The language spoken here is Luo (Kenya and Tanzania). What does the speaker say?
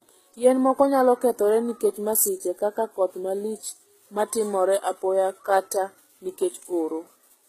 Yien moko nyalo kethore nikech masiche kaka koth malich ma timore apoya kata nikech oro.